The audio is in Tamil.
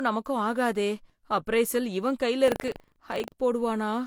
நமக்கும் ஆகாதே, அப்ரைசல் இவன் கையில இருக்கு ஹைக் போடுவானா?